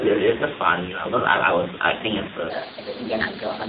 it it was just funny lah because I I I was playing as a indian uncle or something